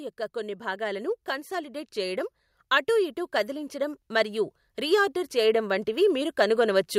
యొక్క కొన్ని భాగాలను కన్సాలిడేట్ చేయడం, అటూఇటూ కదిలించడం మరియు రీఆర్డర్ చేయడం వంటివి మీరు కనుగొనవచ్చు.